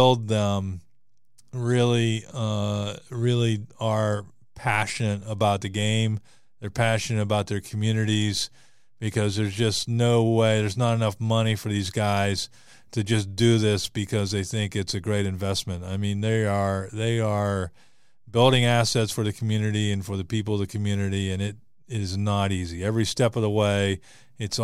build them really, uh, really are passionate about the game. They're passionate about their communities because there's just no way, there's not enough money for these guys to just do this because they think it's a great investment. I mean, they are, they are building assets for the community and for the people of the community. And it is not easy. Every step of the way, it's